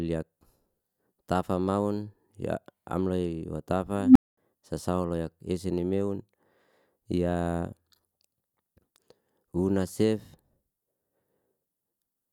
hilyak tafa maun, ya amlai wa tafa, sasawla yak ese nimeun, ya huna sef